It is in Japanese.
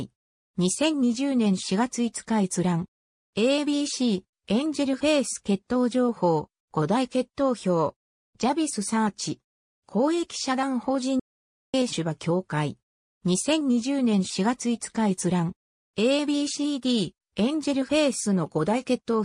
2020年4月5日閲覧。ABC、エンジェルフェイス血統情報、5大血統表。ジャビスサーチ。公益社団法人軽場協会。2020年4月5日閲覧。ABCD、エンジェルフェイスの5大血統